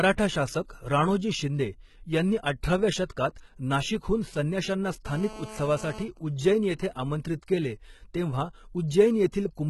मराठा शासक राणोजी शिंदे यांनी अठराव्या शतकात नाशिकहून संन्याशांना स्थानिक उत्सवासाठी उज्जैन येथे आमंत्रित केले तेव्हा उज्जैन येथील